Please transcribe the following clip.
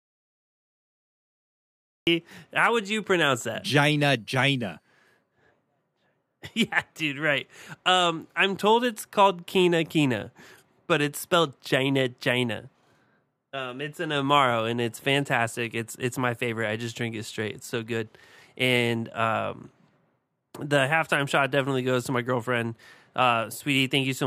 see? How would you pronounce that? Gina, Gina. yeah, dude, right. Um, I'm told it's called Kina Kina, but it's spelled Gina, Gina. Um, it's an Amaro and it's fantastic. It's it's my favorite. I just drink it straight. It's so good. And um, the halftime shot definitely goes to my girlfriend. Uh, sweetie, thank you so